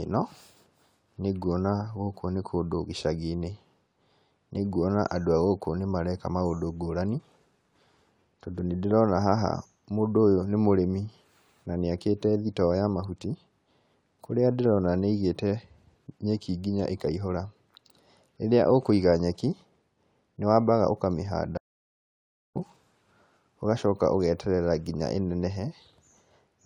ĩno, nĩ nguona gũkũ nĩ kũndũ gĩcagi-inĩ. Nĩ nguona andũ a gũkũ nĩ mareka maũndũ ngũrani, tondũ nĩ ndĩrona haha mũndũ ũyũ nĩ mũrĩmi na nĩ akĩte thitoo ya mahuti. Kũrĩa ndĩrona nĩ aigĩte nyeki nginya ĩkaihura. Rĩrĩa ũkũiga nyeki, nĩ wambaga ũkamĩhanda ũgacoka ũgeterera nginya ĩnenehe,